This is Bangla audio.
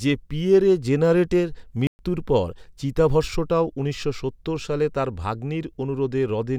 যে, পিয়েরে জেনারেটের মৃত্যুর পর চিতাভস্মটাও উনিশশো সত্তর সালে তার ভাগ্নির অনুরোধে হ্রদে